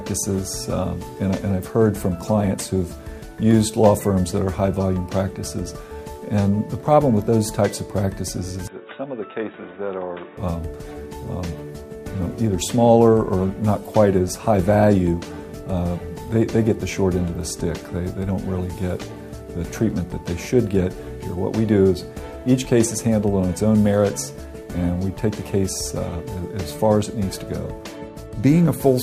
practices, um, and, and I've heard from clients who've used law firms that are high volume practices. And the problem with those types of practices is that some of the cases that are um, um, you know, either smaller or not quite as high value uh, they, they get the short end of the stick. They, they don't really get the treatment that they should get here. What we do is each case is handled on its own merits and we take the case uh, as far as it needs to go. Being a full